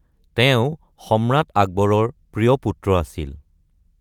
তেওঁ সম্ৰাট আকবৰৰ প্ৰিয় পুত্ৰ আছিল।